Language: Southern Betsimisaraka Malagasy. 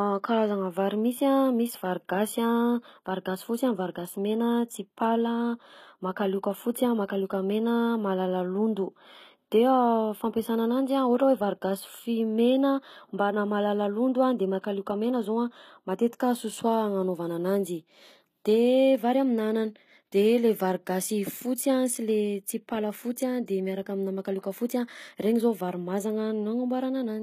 Karazagna vary misy a: misy vary gasy a, vary gasy fosy a, vary gasy mena, tsipala, makalioka fotsy a, makalioka mena, malalalondo. De fampiasana ananjy ohatra hoe vary gasy fi- mena mbanà malalalondo a de makalioka mena zao a matetika sosoa agnanaovana ananjy de vary amin'anana; de le vary gasy fotsy a sy le tsipala fotsy a de miaraka aminà makalioka fotsy a, regny zao vary mazagna no agnamboarana ananjy.